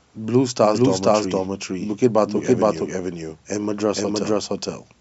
Blue Stars Dormitory Bukit Batok Avenue and Madras Hotel